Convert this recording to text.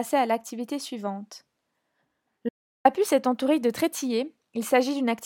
passer à l'activité suivante. la puce est entourée de trétillés, il s'agit d'une